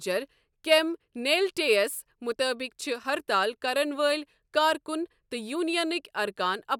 came نیلٹے یَس مُطٲبِق چھِ ہڑتال کرَن وٲلۍ کارکُن تہٕ یونین نٕکۍ ارکان